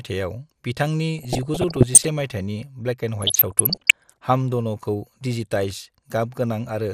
मायथाइयाव, बिथांनि 1961 मायथाइनि ब्लेक-एन्द-ह्वाइत सावथुन "हम दोनो"खौ डिजीटाइज, गाब गोनां आरो